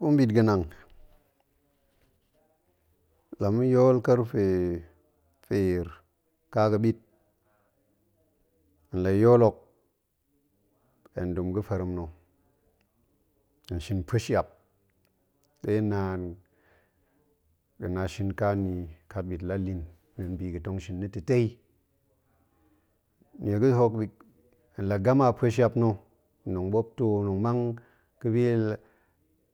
Ko nɓit ga̱nang, la ma̱ yool karfe feer ƙa ga̱ ɓit, hen la yool hok, hen dum ga̱ ferem na̱, hen shin pueshap ɗe naan ga̱ na shinka ni i kat ɓit la lin ndin bi ga̱ tong shin na̱ ta̱tei, nie ga̱ hok hen la gama pueshap na̱, tong ɓuop to, tong mang ga̱bi